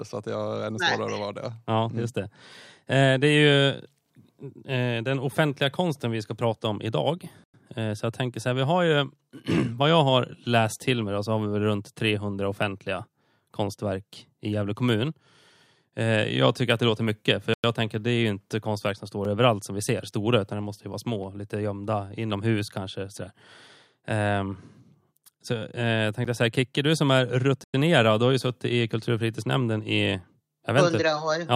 så att jag är ännu svårare att vara det. Ja, mm. just det. Eh, det är ju eh, den offentliga konsten vi ska prata om idag. Eh, så jag tänker så här, vi har ju vad jag har läst till mig då, så har vi väl runt 300 offentliga konstverk i Gävle kommun. Eh, jag tycker att det låter mycket, för jag tänker det är ju inte konstverk som står överallt som vi ser, stora, utan det måste ju vara små, lite gömda inomhus kanske. Sådär. Um, så, uh, tänkte jag säga, Kicke, du som är rutinerad, du har ju suttit i kultur och fritidsnämnden i jag vet 100 år.